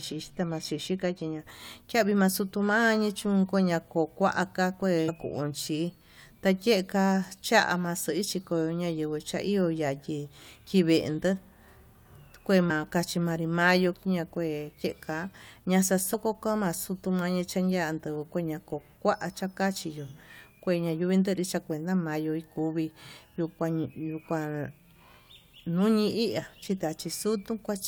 xhite tamaxeí xhika teña, ñamii maxeñani nuu kuña ko kuaka he konxi tayeka xai mache xiko uu ñayenguo tachio ya'a yaye kivindó kue ma'a kachi manri mayuu kuakenda ke'e, yeka mamaxaxoto kamaxutu mayan chayando kuña'a ko'o kua takachi yo'ó kue yanyuu takuenta mayuu kuvii yuu kuan yuu kuan nuñii itá chindá, chixudu